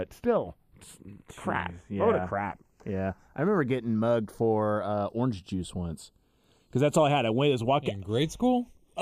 still, crap. Yeah. Load crap. Yeah, I remember getting mugged for uh, orange juice once because that's all I had. I went as walking in grade school.